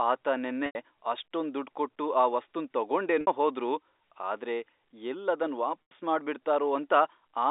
ಆತ ನೆನ್ನೆ ಅಷ್ಟೊಂದ್ ದುಡ್ಡ್ ಕೊಟ್ಟು ಆ ವಸ್ತುನ್ ತಗೊಂಡೇನೋ ಹೋದ್ರು ಆದ್ರೆ ಎಲ್ಲ್ ಅದನ್ ವಾಪಸ್ ಮಾಡ್ಬಿಡ್ತಾರೋ ಅಂತ